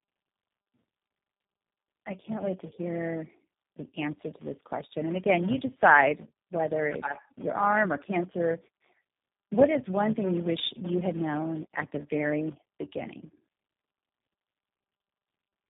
i can't wait to hear the answer to this question and again you decide whether it's okay. your arm or cancer what is one thing you wish you had known at the very beginning?